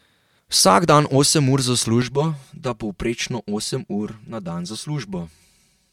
Vsak dan osem ur za službo da povprečno osem ur na dan za službo.